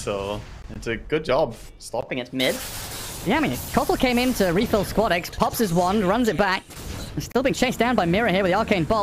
so it's a good job stopping it mid. Yeah, I mean, Kotal came in to refill Squad1x, pops his wand, runs it back. Still being chased down by Mira here with the Arcane Bolts.